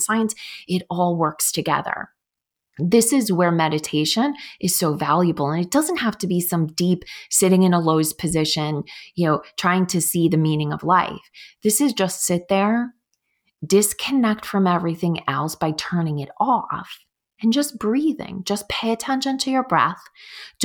science, it all works together. This is where meditation is so valuable. And it doesn't have to be some deep sitting in a lotus position, you know, trying to see the meaning of life. This is just sit there, disconnect from everything else by turning it off and just breathing. Just pay attention to your breath.